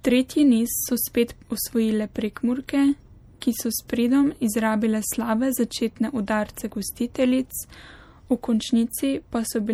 Tretji niz so spet osvojile Prekmurke, ki so s pridom izrabile slabe začetne udarce gostiteljic, v končnici pa so